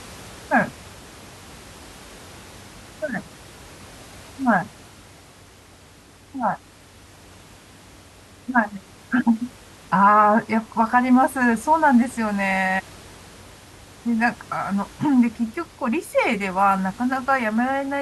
はい、はい、はい、はい。はいああ、やっぱわかります。そうなんですよね。で、なんか、あの、で、結局、こう、理性ではなかなかやめられな